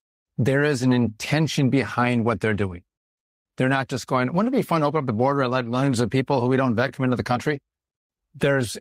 there is an intention behind what they're doing. They're not just going, wouldn't it be fun to open up the border and let millions of people who we don't vet come into the country? There's,